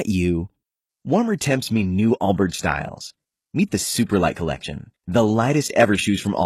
you? Warmer temps mean new Allbirds styles. Meet the Superlight collection, the lightest ever shoes from